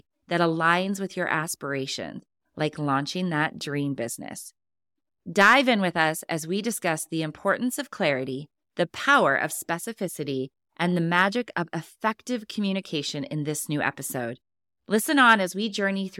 that aligns with your aspirations, like launching that dream business. Dive in with us as we discuss the importance of clarity, the power of specificity, and the magic of effective communication in this new episode. Listen on as we journey through